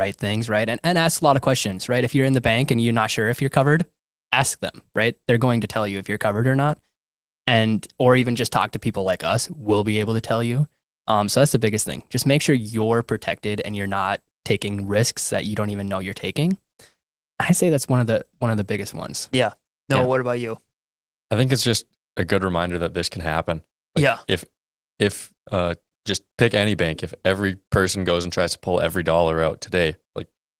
right things, right? And and ask a lot of questions, right? If you're in the bank and you're not sure if you're covered, ask them, right? They're going to tell you if you're covered or not, and or even just talk to people like us. We'll be able to tell you. Um, so that's the biggest thing. Just make sure you're protected and you're not taking risks that you don't even know you're taking. I say that's one of the one of the biggest ones. Yeah. No, yeah. what about you? I think it's just a good reminder that this can happen. Like yeah. If if uh just pick any bank, if every person goes and tries to pull every dollar out today, like